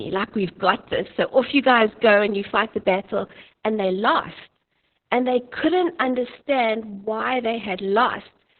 Like, we've got this. So off you guys go and you fight the battle. And they lost. And they couldn't understand why they had lost.